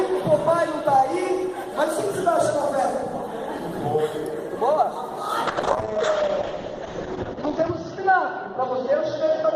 meu pai não está aí, mas sim que nós conversamos. Boa? É... Não temos espinafre. Para você, eu espero está